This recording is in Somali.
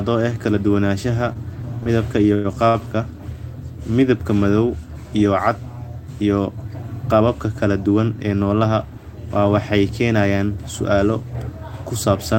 kala dubnashada qabka iyo mudabka waxeey kenayan suala kusabsan